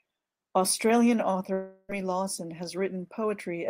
Australian author Henry Lawson has written poetry